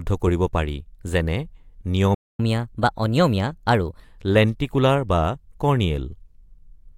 কৰিব পাৰি, যেনে নিয়মীয়া বা অনিয়মীয়া আৰু লেণ্টিকুলাৰ বা কৰ্ণিয়েল।